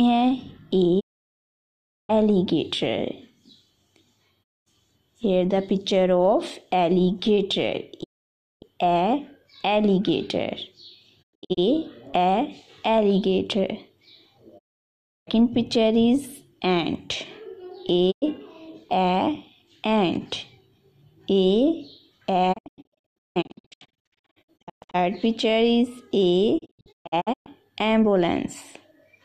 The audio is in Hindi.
हैं ए alligator here the picture of alligator A alligator A A alligator second picture is ant a a ant a a ant the third picture is a a ambulance